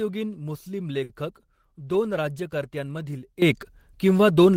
मध्ययुगीन मुस्लिम लेखक दोन राज्यकर्त्यांमधील एक किंवा दोन